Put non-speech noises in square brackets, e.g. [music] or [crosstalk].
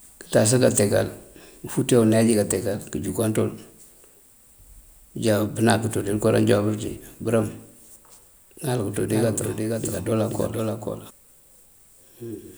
këënţas káatekal, ufúuţ ajawuroŋ uneej káatekal, këënjúnkáanţël. Unjá pëënak këënţú tënko ndanjotun ţí. Bërëm ŋal këënţú ţí káto, diká dooláanko. [hesitation]